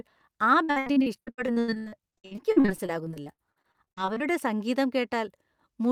ആ ബാൻഡിനെ ഇഷ്ടപ്പെടുന്നതെന്ന് എനിക്ക് മനസ്സിലാകുന്നില്ല. അവരുടെ സംഗീതം കേട്ടാൽ